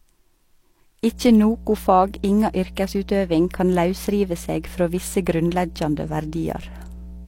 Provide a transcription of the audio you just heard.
Ikkje noko fag, inga yrkesutøving, kan lausrive seg frå visse grunnleggjande verdiar.